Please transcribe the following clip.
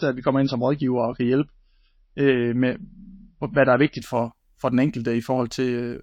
der, at vi kommer ind som rådgiver og kan hjælpe øh, med, hvad der er vigtigt for, for den enkelte i forhold til, øh,